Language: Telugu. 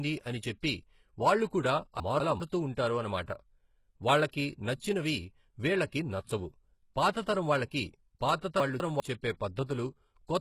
అని చెప్పి వాళ్లు కూడా అలా మారుతూ ఉంటాఋ అన్నమాట. వాళ్లకి నచ్చినవి వీళ్ళకి నచ్చవు, పాతతరం వాళ్లకి పాత తరం వాళ్ళు చెప్పే పద్ధతులు కొత్త